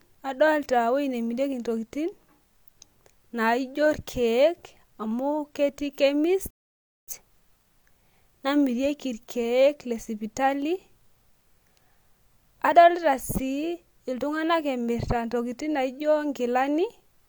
adolta eweji nemirieki intokitin naijo irkeek amu ketii chemist namirieki ilkeek le sipitali, adolita sii iltung'anak emirta intokitin naijo inkilani